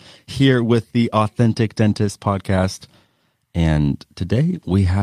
here with the Authentic Dentist podcast. And today we have